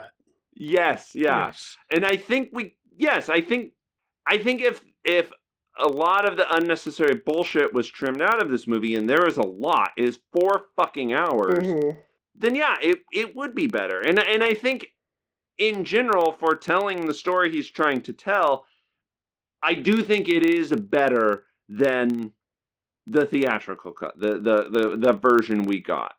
Yes, yeah. yes. And I think we. Yes, I think. I think if if a lot of the unnecessary bullshit was trimmed out of this movie, and there is a lot, is four fucking hours. Mm-hmm. Then yeah, it it would be better. And and I think in general for telling the story he's trying to tell, I do think it is better than the theatrical cut, the the the, the version we got.